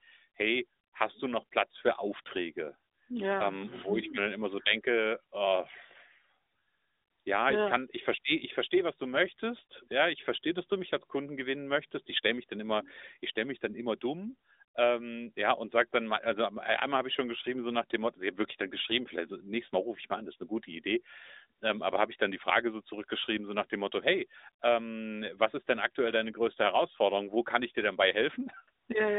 hey, hast du noch Platz für Aufträge? Ja. Ähm, wo ich mir dann immer so denke, oh, ja, ich ja. kann, ich verstehe, ich verstehe, was du möchtest. Ja, ich verstehe, dass du mich als Kunden gewinnen möchtest. Ich stelle mich dann immer, ich stelle mich dann immer dumm ähm, ja, und sagt dann mal, also äh, einmal habe ich schon geschrieben, so nach dem Motto, also ich habe wirklich dann geschrieben, vielleicht so, nächstes Mal rufe ich mal an, das ist eine gute Idee. Ähm, aber habe ich dann die Frage so zurückgeschrieben, so nach dem Motto, hey, ähm, was ist denn aktuell deine größte Herausforderung? Wo kann ich dir denn bei helfen? Ja, ja,